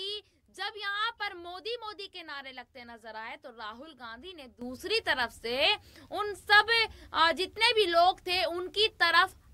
कि जब यहाँ पर मोदी मोदी के नारे लगते नजर आए तो राहुल गांधी ने दूसरी तरफ से उन सब जितने भी लोग थे उनकी तरफ